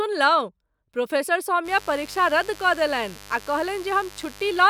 सुनलहुँ? प्रोफेसर सौम्या परीक्षा रद्द कऽ देलनि आ कहलनि जे हम छुट्टी लऽ